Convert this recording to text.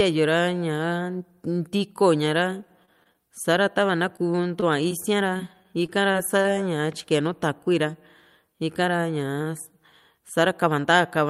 siayu ra ñaa ntiko ña ra sa´ra tava na kuu ntua isíaa ra ika ra sa ña tyika yu ña nuu takui ra ikara ñaa sa´ra kava nta´a kava